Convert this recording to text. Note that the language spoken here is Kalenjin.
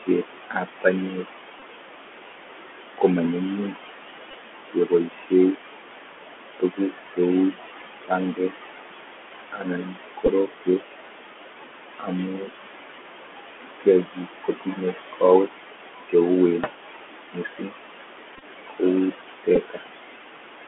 ap panyeek ko manyumnyum kepaisheii tuguuk cheuu pangeet anan korotweet amun kiakiik kotinyee kawek cheun missing kou